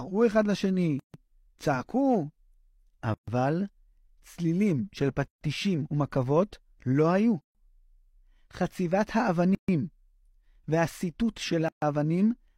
קראו אחד לשני, צעקו, אבל צלילים של פטישים ומכבות לא היו. חציבת האבנים והסיטוט של האבנים